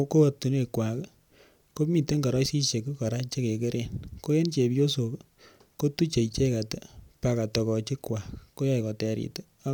kokootinwekwak komiten koroisisiek kora chekekeren ko en chebiosok kotuche icheket bakaa tokochikwak koyoe koterit